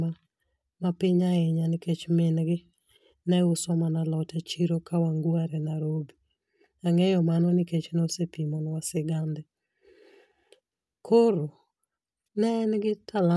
mapiny ahinya nikech min gi ne uso mana alot e chiro kawangware Nairobi, ang'eyo mano nikech nose pimonwa sigande ,koro ne en gi talanta